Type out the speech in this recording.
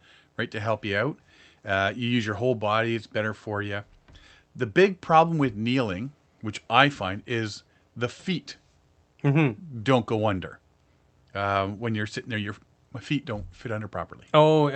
right, to help you out. Uh, you use your whole body; it's better for you. The big problem with kneeling, which I find, is the feet mm-hmm. don't go under. Uh, when you're sitting there, you're my feet don't fit under properly. Oh,